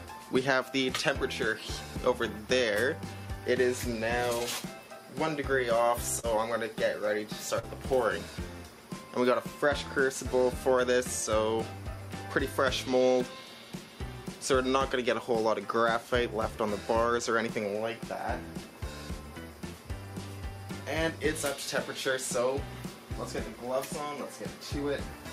we have the temperature over there. It is now one degree off, so I'm gonna get ready to start the pouring. And we got a fresh crucible for this, so pretty fresh mold. So we're not going to get a whole lot of graphite left on the bars or anything like that. And it's up to temperature, so let's get the gloves on, let's get to it.